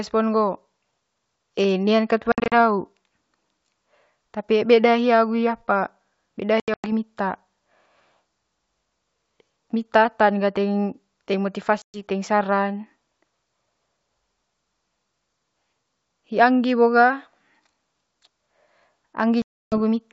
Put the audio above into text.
respon ne ngo'o e nian kat pande dau tapi beda hia agu hi apa beda hia gu hi mita mita atan ga teing motivasi teing saran hi angi bo ga agu hi